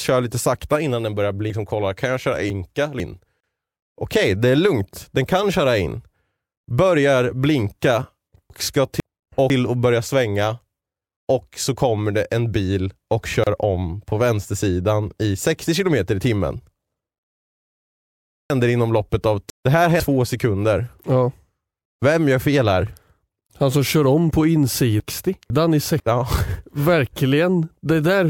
kör lite sakta innan den börjar blinka. Liksom kollar, kan jag köra in? Okej, okay, det är lugnt. Den kan köra in börjar blinka och ska till att börja svänga. Och så kommer det en bil och kör om på vänstersidan i 60 km i timmen. Det här händer inom loppet av två sekunder. Ja. Vem gör fel här? Han som kör om på insidan i 60. Ja. Verkligen. Det där